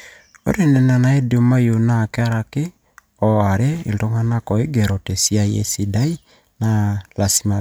ore ena neidimayu naa karaki aa ore iltung'anak ooigero tesiaai esidai naa lasima